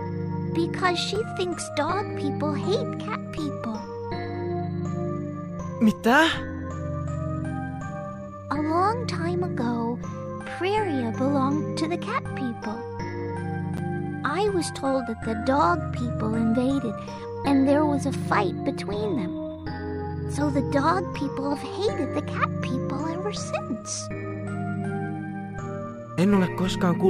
Because she thinks dog people hate cat people. Mitä? time ago, Prairie belonged to the cat people. I was told that the dog people invaded and there was a fight between them. So the dog people have hated the cat people ever since. En ole koskaan